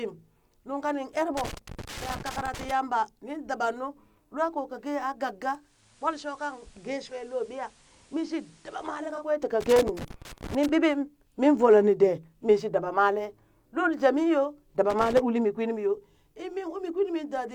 nungka eren ɓoo da kakra tii yamba min dabanuu lwa ko kaa gee aa gagga ɓolee shoo kang gee shwaa loo ɓiya? mi shi dabaa malee kakwee tii ka kenuŋ, nin ɓiɓim min volo ni dee min daba malee lul jemin yoo da malee ulu mii kwin mi yoo, in min uu mi kwin min dadit